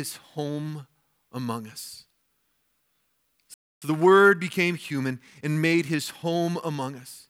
his home among us. So the Word became human and made his home among us.